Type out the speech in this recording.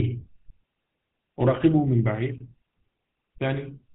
أراقبه من بعيد ثاني